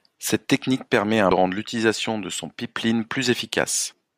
Cette technique permet à un rendre l'utilisation de son pipeline plus efficace.